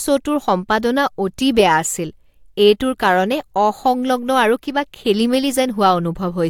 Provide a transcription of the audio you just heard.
শ্ব'টোৰ সম্পাদনা অতি বেয়া আছিল। এইটোৰ কাৰণে অসংলগ্ন আৰু কিবা খেলিমেলি যেন হোৱা অনুভৱ